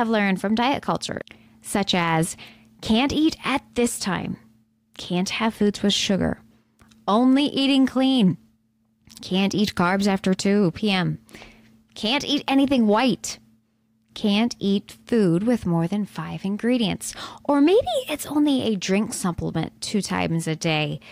learned from diet culture, such as can't eat at this time, can't have foods with sugar, only eating clean, can't eat carbs after 2 p.m., can't eat anything white, can't eat food with more than five ingredients. Or maybe it's only a drink supplement two times a day